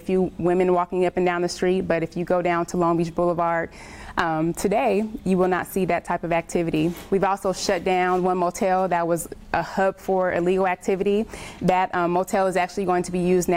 few women walking up and down the street, but if you go down to Long Beach Boulevard um, today, you will not see that type of activity. We've also shut down one motel that was a hub for illegal activity. That um, motel is actually going to be used